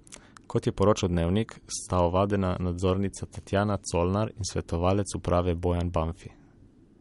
Kot je poročal Dnevnik, sta ovadena nadzornica Tatjana Colnar in svetovalec uprave Bojan Banfi.